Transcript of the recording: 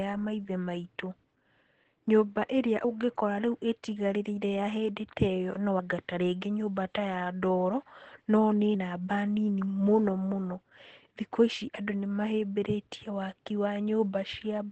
ya maithe maitũ. Nyũmba ĩrĩa ũngĩkora rĩu ĩtigarĩrĩire ya hĩndĩ teyo noanga tarĩngĩ nyũmba ta ya ndoro no nĩ namba nini mũno mũno. Thikũ ici andũ nĩmahĩmbĩrĩtie waki wa nyũmba cia